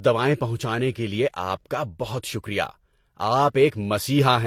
دوائیں پہنچانے کے لیے آپ کا بہت شکریہ۔ آپ ایک مسیحا